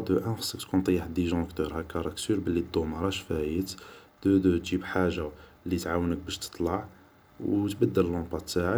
أولا خاصك تكون مطيح ديجونكتور باش تكون سور الضوء ماراهش فايت دو دو تجيب حاجة لي تعاونك باش تطلع وتبدل لامبة تاعك